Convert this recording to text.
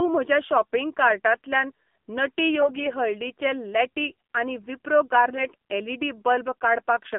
म्हज्या शॉपिंग कार्टांतल्यान नटी योगी हळदीचें लॅटी आनी विप्रो गार्नेट एलईडी बल्ब काडपाक